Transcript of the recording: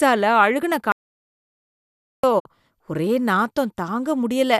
பீட்சால அழுகுன ஒரே நாத்தம் தாங்க முடியல